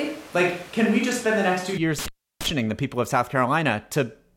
Like, can we just spend the next two years inceptioning the people of South Carolina to